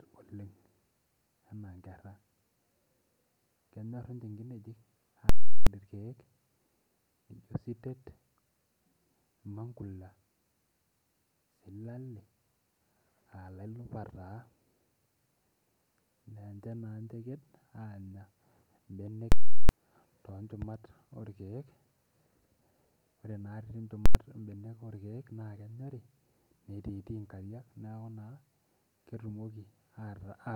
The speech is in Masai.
oleng' anaa inkera. Kenyor ninche inkinejik irkeek laijo isiteet mankula silale aa lepurta taa aa ninche taa ninche eked anya ibenek too nchumat oo irkeek. Ore naari nchumat oo irkeek naa kenyorii netii tii inkariak neeku ketumoki